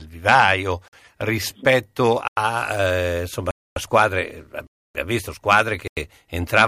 vivaio rispetto a eh, insomma, squadre, abbiamo visto squadre che entravano